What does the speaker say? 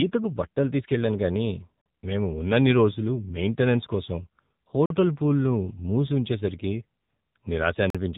ఈతకు బట్టలు తీసుకెళ్ళాను కానీ మేం ఉన్నన్ని రోజులూ మెయిన్టెనెన్స్ కోసం హోటల్ పూల్ను మూసి ఉంచేసరికి నిరాశ అనిపించింది.